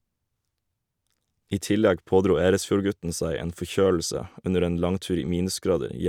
I tillegg pådro Eresfjord-gutten seg en forkjølelse under en langtur i minusgrader